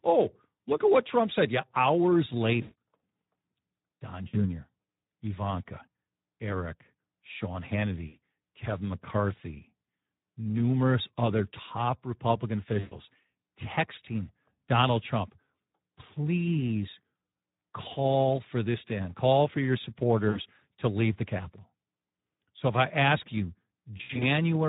oh, look at what Trump said. Yeah, hours later. Don Jr., Ivanka, Eric, Sean Hannity, Kevin McCarthy, numerous other top Republican officials texting Donald Trump, please call for this to end. Call for your supporters to leave the Capitol. So if I ask you, January